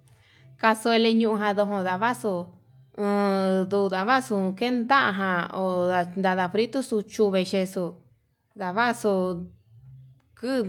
Casuela ñujan kundavaxu ho uun ndavaxuu ken nda'ajan onda nanda frito cho chuvexhe, quexu ndavaxu kuu